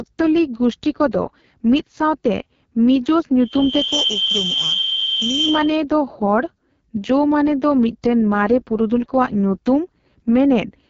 ᱯᱳᱛᱛᱚᱞᱤᱠ ᱜᱩᱥᱴᱤ ᱠᱚᱫᱚ ᱢᱤᱫᱥᱟᱣᱛᱮ ᱢᱤᱡᱳᱥ ᱧᱩᱛᱩᱢ ᱛᱮᱠᱚ ᱩᱯᱨᱩᱢᱚᱜᱼᱟ, ᱢᱤ ᱢᱟᱱᱮ ᱫᱚ ᱦᱚᱲ, ᱡᱳ ᱢᱟᱱᱮ ᱫᱚ ᱢᱤᱫᱴᱟᱝ ᱢᱟᱨᱮ ᱯᱩᱨᱩᱫᱷᱩᱞ ᱠᱚᱣᱟᱜ ᱧᱩᱛᱩᱢ, ᱢᱮᱱᱮᱫ,